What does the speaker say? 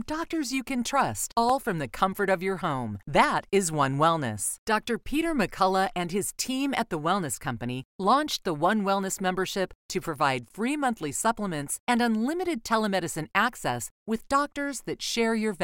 doctors you can trust, all from the comfort of your home. That is One Wellness. Dr. Peter McCullough and his team at The Wellness Company launched the One Wellness membership to provide free monthly supplements and unlimited telemedicine access with doctors that share your